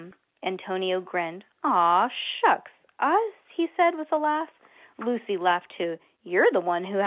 Antonio grinned. Ah, shucks. Us? he said with a laugh. Lucy laughed too. You're the one who